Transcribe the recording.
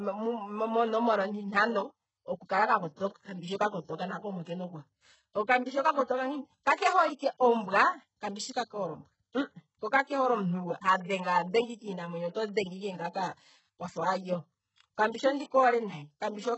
mo- monomola ontintano okukala ka kotoka, okambishi omo kena okuha, ka kehole ike ombwa ko kakehole omuntu ha dhenga dhenga ike iinamwenyo, to dhenge ike ngaaka wafa waalyewo, okambishi ondika hole nayi, okambishi